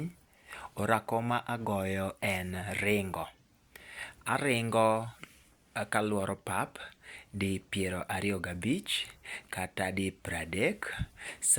orako ma agoyo en ringo . Aringo ka luoro pap dipiero ariyo gabich kata dipra adek